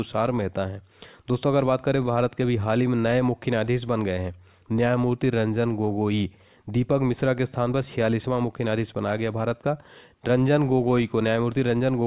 तुषार मेहता हैं दोस्तों अगर बात करें भारत के भी हाल ही में नए मुख्य न्यायाधीश बन गए हैं न्यायमूर्ति रंजन गोगोई दीपक मिश्रा के स्थान पर छियालीसवां मुख्य न्यायाधीश बनाया गया भारत का रंजन गोगोई को न्यायमूर्ति रंजन